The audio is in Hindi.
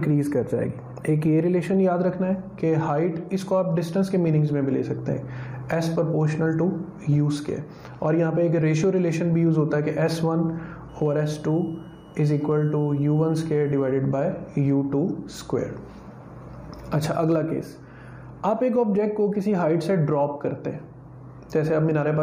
इंक्रीज़ कर जाएगी एक ये रिलेशन याद रखना है कि हाइट इसको आप डिस्टेंस के मीनिंग्स में भी ले सकते हैं एस प्रोपोर्शनल टू यूज़ के और यहाँ पे एक रेशियो रिलेशन भी यूज़ होता है कि एस वन और S two is equal to you one square divided by you two square अच्छा अगला केस आप एक ऑब्जेक्ट को किसी हाइट से ड्रॉप करते हैं जैसे आप मीनार